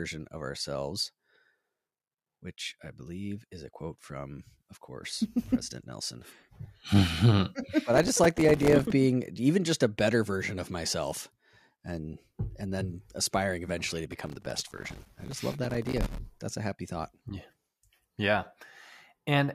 version of ourselves, which I believe is a quote from, of course, President Nelson. but I just like the idea of being even just a better version of myself and and then aspiring eventually to become the best version. I just love that idea. That's a happy thought. Yeah. Yeah. And